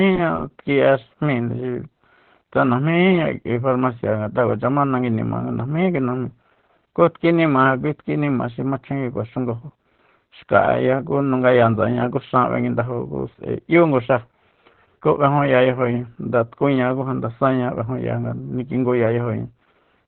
tki'e jmíinde tsa najmíjiña k'ui farmasia ngat'a kuacha ma nangui nima nga najmíji kui najmíi ku tkinima kui tkinima xi machjen kikua xungajo xka'eya ku nungajo ndsaña ku xan b'enguindajó ku s'ae 'yú nguxa ku b'ejunya yajóoñá nda tkuña ku janda sáña b'ejunya nga nikinguya yajoña